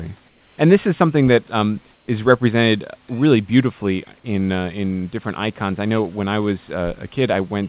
and this is something that um, is represented really beautifully in uh, in different icons. I know when I was uh, a kid, I went